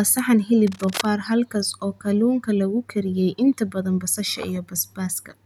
saxan hilib doofaar halkaas oo kalluunku lagu kariyey inta badan basasha iyo basbaaska